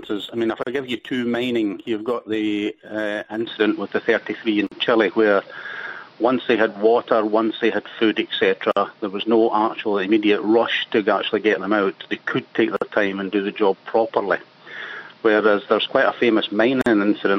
I mean, if I give you two mining, you've got the uh, incident with the 33 in Chile where once they had water, once they had food, etc., there was no actual immediate rush to actually get them out. They could take their time and do the job properly. Whereas there's quite a famous mining incident